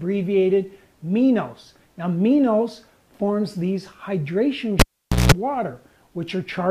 abbreviated MINOS. Now, MINOS forms these hydration of water, which are charge